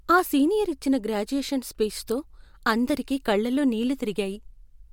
ఆ సీనియర్ ఇచ్చిన గ్రాడ్యుయేషన్ స్పీచ్తో అందరికీ కళ్లలో నీళ్ళు తిరిగాయి.